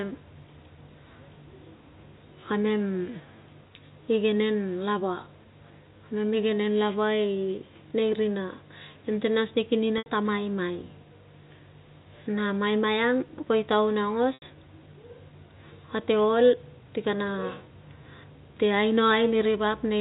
nem, kamem igenen lava, kamem igenen lava i nei rina. Nem te nas ni kin nina ta maimai na maimai ang po taun aungos kate ol ti kana te ainoai ni ri vap nei